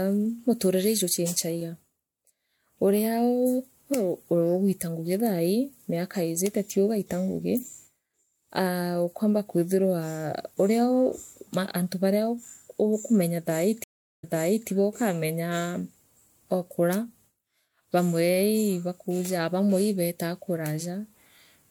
muturire ijuuchinchagia uria uu ugwita ngugi thaaii miaka iijite tiu ugaita ngugi aa ukoomba kwithirwa urioou antu baria ukumenya thaaii tibo ukamenya ookura baamwe ii baakajaabaamwe ii beetaa kuraja